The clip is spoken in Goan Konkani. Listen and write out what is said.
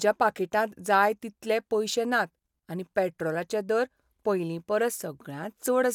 पाकीटांत जाय तितले पयशे नात आनी पेट्रोलाचे दर पयलींपरस सगळ्यांत चड